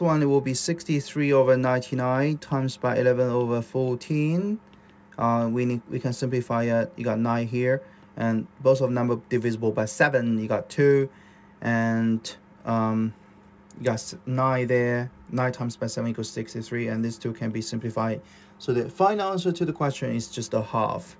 one it will be 63 over 99 times by 11 over 14. Uh, we, need, we can simplify it. You got 9 here. And both of number divisible by 7. You got 2. And um, you got 9 there. 9 times by 7 equals 63. And these two can be simplified. So the final answer to the question is just a half,